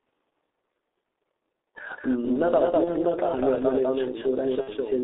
嗯，那倒那那倒还没有到那个程度，但是我们现